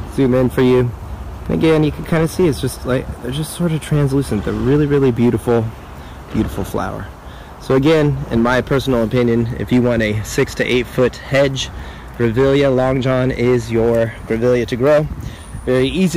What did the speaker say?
zoom in for you. And again, you can kind of see it's just like, they're just sort of translucent. They're really, really beautiful, beautiful flower. So again, in my personal opinion, if you want a six to eight foot hedge, Grevillea Long John is your Grevillea to grow. Very easy